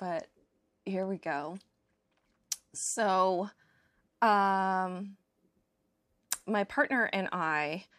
but here we go. So, um, my partner and I